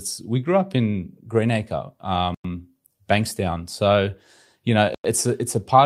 it's we grew up in greenacre um, bankstown so you know it's a, it's a part